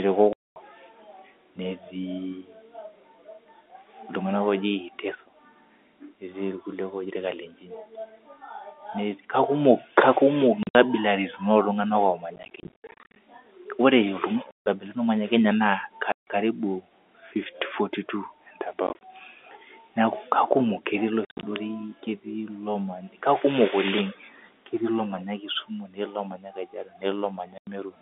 irkokoyo netii ltunganak oji irkalenjin kekumok nkabilaitin oltunganak omanya kenya karibu forty two and above neaku kakumok etii lomanya kisumu netii